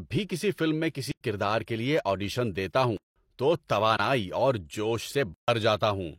بھی کسی فلم میں کسی کردار کے لیے آڈیشن دیتا ہوں تو توانائی اور جوش سے بھر جاتا ہوں۔